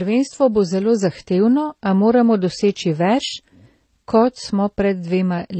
Prvenstvo bo zelo zahtevno, a moramo doseči več, kot smo pred dvema